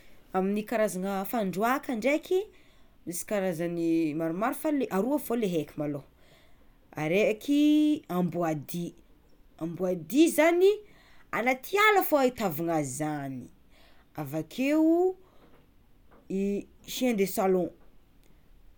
Amin'ny karazana fandroàka ndraiky misy karazany maromaro fa le aroa fôgna le aiko malôha araiky amboa dia, amboa dia agnaty ala fôgna ahitavagna azy zany; avakeo i chien de salon